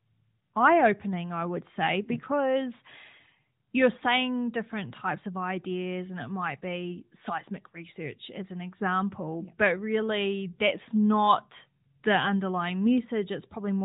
eye opening, I would say, mm. because you're saying different types of ideas, and it might be seismic research as an example, yeah. but really that's not the underlying message. It's probably more